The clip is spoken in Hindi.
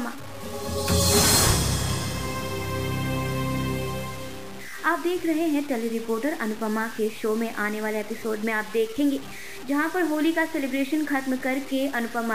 आप देख रहे हैं टेली रिपोर्टर अनुपमा के शो में आने वाले एपिसोड में आप देखेंगे जहां पर होली का सेलिब्रेशन खत्म करके अनुपमा